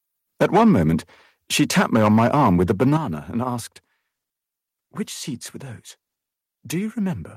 At one moment, she tapped me on my arm with a banana and asked, Which seats were those? Do you remember?